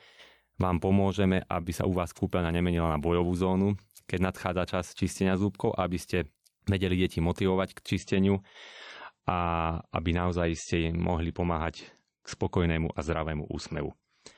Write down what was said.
vám pomôžeme, aby sa u vás kúpeľňa nemenila na bojovú zónu, keď nadchádza čas čistenia zúbkov, aby ste vedeli deti motivovať k čisteniu a aby naozaj ste im mohli pomáhať k spokojnému a zdravému úsmevu.